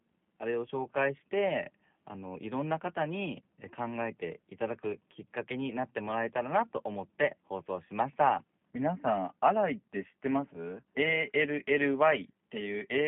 あれを紹介して、あの、いろんな方に考えていただくきっかけになってもらえたらなと思って放送しました。皆さん、アライって知ってます ?ALLY っていう英